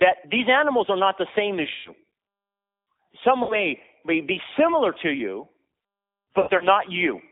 that these animals are not the same as Some may, may be similar to you, but they're not you.